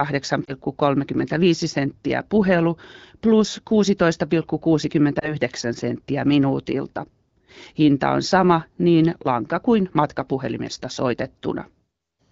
senttiä puhelu plus 16,69 senttiä minuutilta. Hinta on sama niin lanka kuin matkapuhelimesta soitettuna.